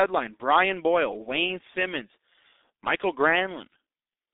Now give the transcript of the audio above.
deadline, Brian Boyle, Wayne Simmonds, Mikael Granlund.